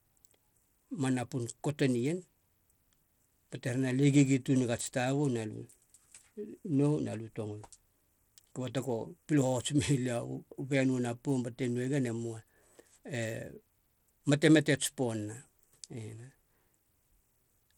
ma napun kote nien bate here na lie gigi tunegu ats tabubu na liu nou na liu tongolo, kaba tego pele hohots meilia u benuna poum balia te nouegen, emoa, e metemete t'spona ena